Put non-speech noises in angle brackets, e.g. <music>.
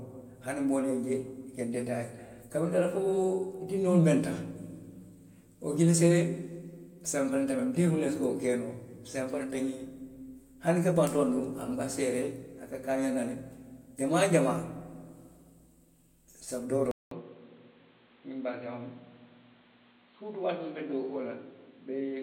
hani moolu ye nje <unintelligible> kabiriŋ ntaata fo dindiŋolu menta. wo jini seereeriŋolu. saayiŋ nfanaŋ tanbita wo la le, ndiŋolu le si wo kenoo, saayiŋ nfanaŋ te ňiŋ, hani nka pantaloŋolu duŋ. a muka seeree. a ka kaaxaŋ nna le. jamaa jamaa. sabadooroo loŋ, ňiŋ nbasewolu. siritu waatoo miŋ nbe dookuo la. nbe,